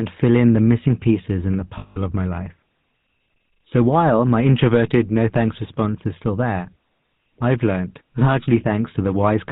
and fill in the missing pieces in the puzzle of my life. So while my introverted no thanks response is still there, I've learnt, largely thanks to the wise